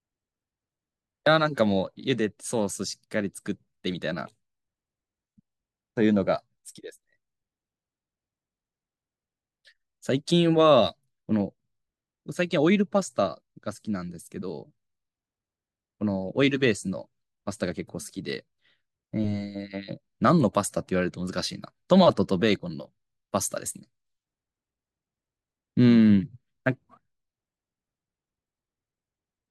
いや、なんかもう、茹でてソースしっかり作ってみたいな、そういうのが好きですね。最近は、この、最近オイルパスタが好きなんですけど、このオイルベースのパスタが結構好きで、えー、何のパスタって言われると難しいな。トマトとベーコンのパスタですね。うん。なんか